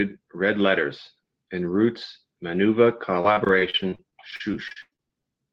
"Red Letters" and Roots Manuva collaboration, "Shhhoosh".